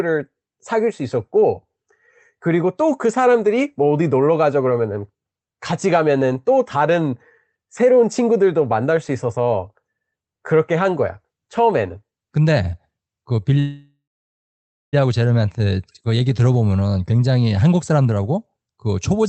사귈 수 있었고 그리고 또 그 사람들이 뭐 어디 놀러 가죠 그러면은 같이 가면은 또 다른 새로운 친구들도 만날 수 있어서 그렇게 한 거야. 처음에는. 근데 그 빌리하고 제르미한테 그 얘기 들어보면은 굉장히 한국 사람들하고 그 초보자